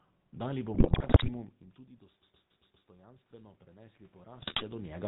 Dali bomo maksimum in tudi dostojanstveno prenesli poraz, če do njega